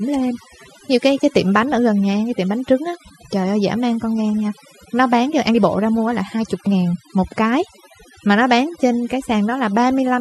lên. Như cái cái tiệm bánh ở gần nhà An, cái tiệm bánh trứng á, trời ơi dã man con ngang nha. Nó bán cho An đi bộ ra mua là 20 ngàn một cái mà nó bán trên cái sàn đó là 35